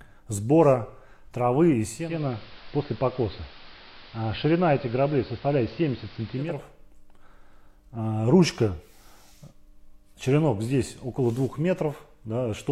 сбора травы и сена после покоса. Ширина этих граблей составляет 70 сантиметров. Ручка черенок здесь около 2 метров, да, что